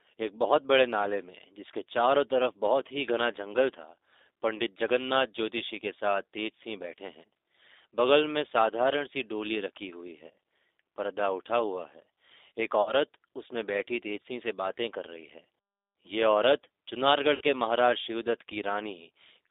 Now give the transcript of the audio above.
एक बहुत बड़े नाले में जिसके चारों तरफ बहुत ही घना जंगल था पंडित जगन्नाथ ज्योतिषी के साथ तेज सिंह बैठे हैं बगल में साधारण सी डोली रखी हुई है पर्दा उठा हुआ है एक औरत उसमें बैठी तेज सिंह से बातें कर रही है ये औरत चुनारगढ़ के महाराज शिवदत्त की रानी